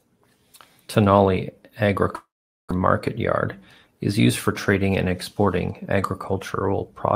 "Tenali Agriculture Marketyard" is used for trading and exporting agricultural